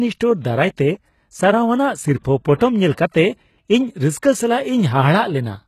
Store ᱫᱟᱨᱟᱭᱛᱮ ᱥᱟᱨᱦᱟᱣᱟᱱᱟᱜ ᱥᱤᱨᱯᱟᱹ ᱯᱚᱴᱚᱢ ᱧᱮᱞ ᱠᱟᱛᱮ ᱤᱧ ᱨᱟᱹᱥᱠᱟᱹ ᱥᱟᱞᱟᱜ ᱤᱧ ᱦᱟᱦᱟᱲᱟᱜ ᱞᱮᱱᱟ ᱾